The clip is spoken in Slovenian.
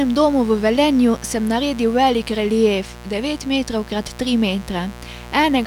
domu v Velenju sem naredil velik relief devet metrov krat tri metre, enega